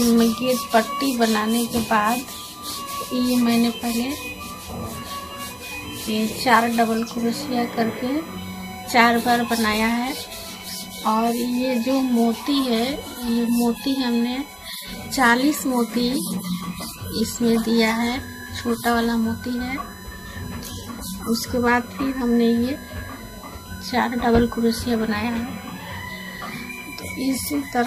ये पट्टी बनाने के बाद ये मैंने पहले ये चार डबल क्रोशिया करके चार बार बनाया है और ये जो मोती है ये मोती हमने चालीस मोती इसमें दिया है छोटा वाला मोती है उसके बाद फिर हमने ये चार डबल क्रोशिया बनाया है तो इसी तरह